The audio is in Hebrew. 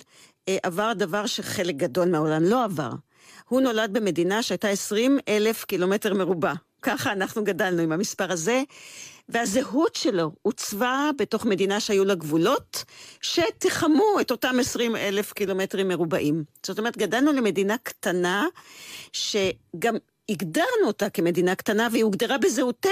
אה, עבר דבר שחלק גדול מהעולם לא עבר. הוא נולד במדינה שהייתה 20 אלף קילומטר מרובע. ככה אנחנו גדלנו עם המספר הזה, והזהות שלו עוצבה בתוך מדינה שהיו לה גבולות, שתחמו את אותם 20 אלף קילומטרים מרובעים. זאת אומרת, גדלנו למדינה קטנה, שגם הגדרנו אותה כמדינה קטנה והיא הוגדרה בזהותנו